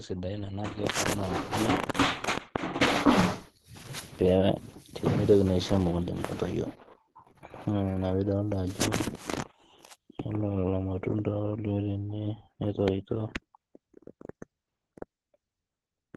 sidain pee mitoki naa aishoo emukunda enye metoyio naa pee atodua irmatunda kidolita tene